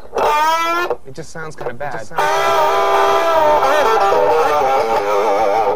it just sounds kind of bad.